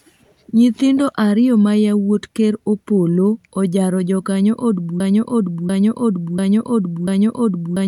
nyithindo ariyo ma yawuot ker Opollo ojaro jokanyo od buch